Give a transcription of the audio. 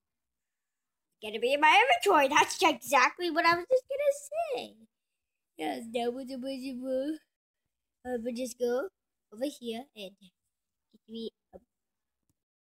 gonna be in my inventory. That's exactly what I was just gonna say. Yes, that was a busy move. I'm just go over here and get me